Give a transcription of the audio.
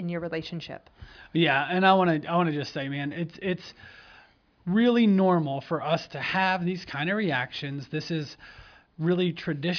in your relationship. Yeah, and I want to I want to just say man, it's it's really normal for us to have these kind of reactions. This is really